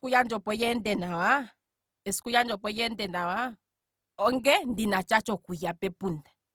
lyandje opo lyeende nawa, esiku lyandje opo lyeende nawa, onge ndina tsha tsho kulya pe punda,